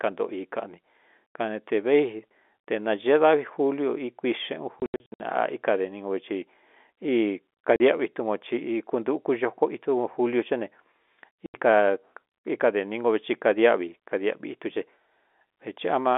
ntoꞌo i kaꞌni kanete véi te nañēe davi juliu ikui xeꞌ un juliú é n íkadeni ngo vi í kadiáꞌvi tún ko ci ikuntuku xoko itú ko juliu cé ne aíkade ni ngo vitsi kadiáꞌvi kadiáꞌvi itu ce veci